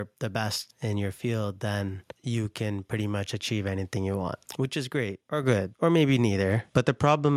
the best in your field, then you can pretty much achieve anything you want, which is great or good, or maybe neither. But the problem